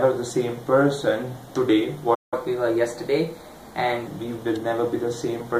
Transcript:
the same person today what we were yesterday and we will never be the same